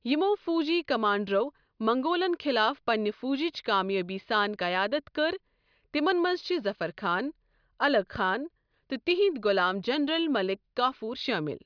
یِمو فوجی کمانڈرو منگولن خلاف پننہِ فوجٕچ کامیٲبی سان قَیادت کٔر تِمن منٛز چھِ ظفر خان، الغ خان، تہٕ تہُنٛد غلام جنرل مٔلِک کافور شٲمِل۔